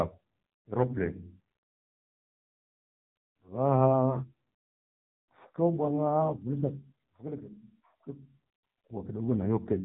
airplane. Luvaha fukeho bwag'a vuringa ingi fukire venyu kik- kuwa kidogo na io keghi